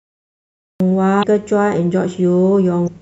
Kwong Wah Chua and George Yeo Yong